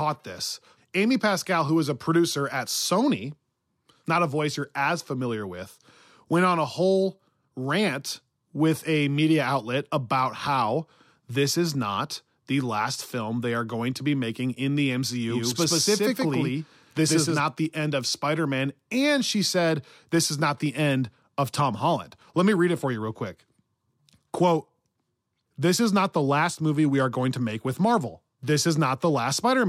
caught this. Amy Pascal, who is a producer at Sony, not a voice you're as familiar with, went on a whole rant with a media outlet about how this is not the last film they are going to be making in the MCU. Specifically, this is not the end of Spider Man. And she said, this is not the end of Tom Holland. Let me read it for you real quick. Quote, this is not the last movie we are going to make with Marvel. This is not the last Spider